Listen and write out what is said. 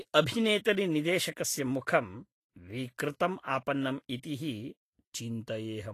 अभिनेतरि निदेशकस्य मुखं विकृतम् आपन्नम् इति हि चिन्तयेऽहम्।